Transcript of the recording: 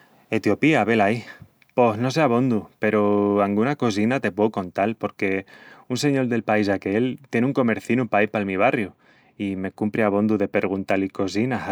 Etiopía, velaí!, Pos no sé abondu, peru anguna cosina te pueu contal porque un señol del país aquel tien un comercinu paí pal mi barriu i me cumpri abondu de perguntá-li cosinas a